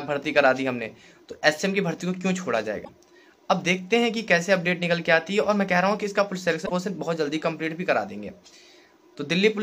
भर्ती करा दी हमने तो एस की भर्ती को क्यों छोड़ा जाएगा अब देखते हैं कि कैसे अपडेट निकल के आती है और मैं कह रहा हूँ कि इसका सिलेक्शन प्रोसेस बहुत जल्दी कंप्लीट भी करा देंगे तो दिल्ली